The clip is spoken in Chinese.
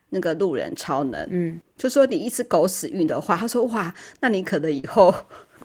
那个《路人超能》，嗯，就说你一直狗屎运的话，他说哇，那你可能以后